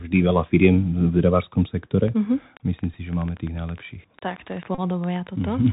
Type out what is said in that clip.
vždy veľa firiem v drevárskom sektore. Mm-hmm. Myslím si, že máme tých najlepších. Tak, to je slovo do boja toto.